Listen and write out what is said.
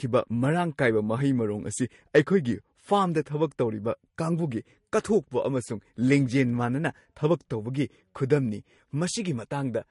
ꯃꯔꯥꯡ ꯀꯥꯏꯕ ꯃꯍꯩ-ꯃꯔꯣꯡ ꯑꯁꯤ ꯑꯩꯈꯣꯏꯒꯤ ꯐꯥꯔꯝꯗ ꯊꯕꯛ ꯇꯧꯔꯤꯕ ꯀꯥꯡꯕꯨꯒꯤ ꯀꯠꯊꯣꯛꯄ ꯑꯃꯁꯨꯡ ꯂꯤꯡꯖꯦꯜ ꯃꯥꯟꯅꯅ ꯊꯕꯛ ꯇꯧꯕꯒꯤ ꯈꯨꯗꯝꯅꯤ꯫ ꯃꯁꯤꯒꯤ ꯃꯇꯥꯡꯗ